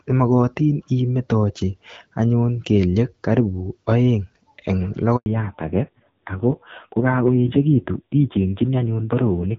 mogotin imetochi anyun keliek karipu aeng eng kogoiyat age ko kagoechegitu ichengchini anyun boroinik